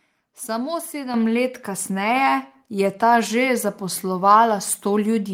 Samo sedem let kasneje je ta že zaposlovala sto ljudi.